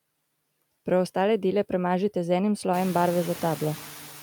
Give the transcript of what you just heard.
Preostale dele premažite z enim slojem barve za tablo.